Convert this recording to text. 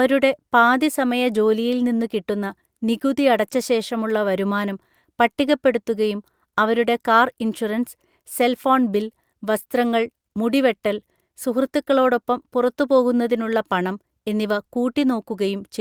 അവരുടെ പാതിസമയ ജോലിയിൽ നിന്നു കിട്ടുന്ന നികുതിയടച്ചശേഷമുള്ള വരുമാനം പട്ടികപ്പെടുത്തുകയും അവരുടെ കാർ ഇൻഷുറൻസ്, സെൽഫോൺ ബിൽ, വസ്ത്രങ്ങൾ, മുടിവെട്ടല്‍, സുഹൃത്തുക്കളോടൊപ്പം പുറത്തുപോകുന്നതിനുള്ള പണം എന്നിവ കൂട്ടിനോക്കുകയും